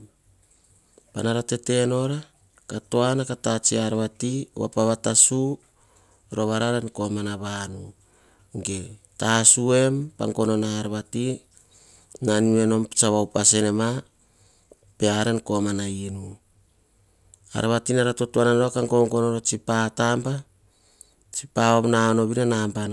Totoana tsuk rova nom ar vati sopo pa siva pean. Nan totoana ovenom, panara tetenora ka tuana ka ta tsiar vati pa vatasu vovarara en vanu ge tasuem pa gono nau a arvati nan u enom tsa va upasene ma. Pear enu vei nara totoana nora ka gogono nora o pataba.